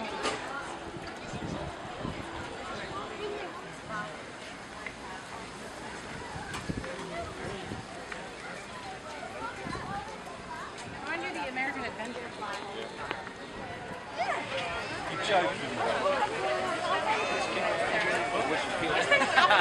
an adventure. You're joking. I spent a